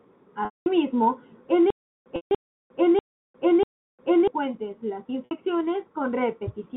Asimismo, frecuentes las infecciones con repetición.